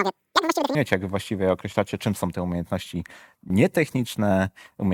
panowie, jak wy właściwie definiujecie, jak wy właściwie określacie, czym są te umiejętności nietechniczne,